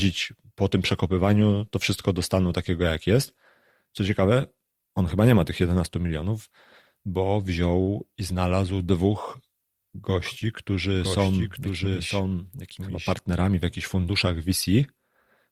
po tym przekopywaniu to wszystko do stanu takiego, jak jest. Co ciekawe, on chyba nie ma tych 11 milionów, bo wziął i znalazł dwóch gości, którzy są jakimiś chyba partnerami w jakichś funduszach VC,